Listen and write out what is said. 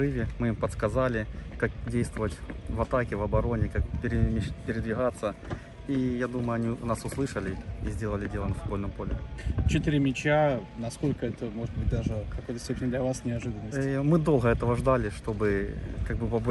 мы им подсказали, как действовать в атаке, в обороне, как передвигаться. И я думаю, они нас услышали и сделали дело на футбольном поле. Четыре мяча, насколько это, может быть, даже какой-то степени для вас неожиданность? Э, мы долго этого ждали, чтобы как бы побольше